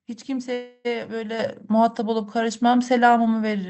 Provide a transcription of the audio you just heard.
hiç kimseye böyle muhatap olup karışmam. Selamımı veririm.